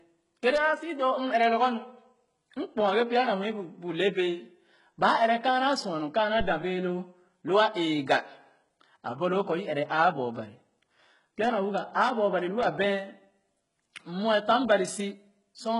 kɛɛrɛ a si doo m ɛrɛ lorgor nu m kpoghe pya na wii bu le bɛɛ ba a ɛrɛ kaana sua nu kaana da bɛɛ loo lo a ɛgah a borloo kɔ é ɛrɛ áá boo Bari pya na wuga áá boo Bari lu a bea m mue tamn Bari si sor